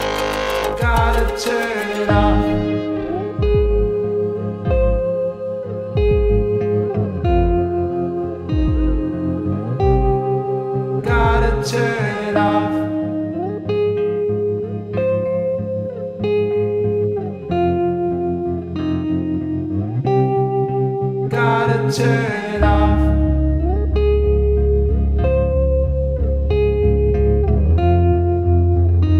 to turn it off. Gotta turn it off.